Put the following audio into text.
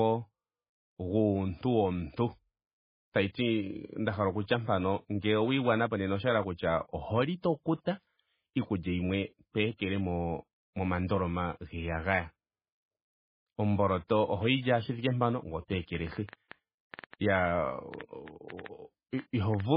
guuntu womuntu. tashiti nd ahala okutya mpano ngele owa igwanapo enna osha yela kutya oho li to kuta iikulya yimwe to ekele mo- momandoloma giiyagaya. Omboto ohoyili ashike shi thike mpano. ngoye oto ekelehi. Iyaa o- o- o. iho vulu